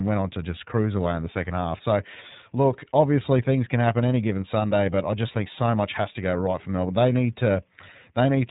went on to just cruise away in the second half. So, look, obviously things can happen any given Sunday, but I just think so much has to go right for Melbourne. They need to they need